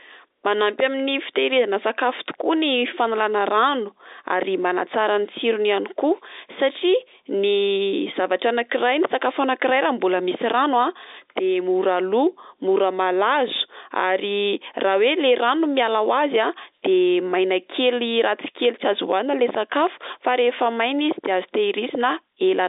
Manampy amin'ny fitehirizana sakafo tokoa ny fanalana rano ary manatsara ny tsirony ihany koa, satria ny zavatra anak'iray ny sakafo anak'iray raha mbola misy rano a de mora loa mora malazo, ary raha oe ilay rano no miala ho azy a de maina kely ratsy kely tsy azo oanina ilay sakafo, fa raha maina izy de azo tehirizina ela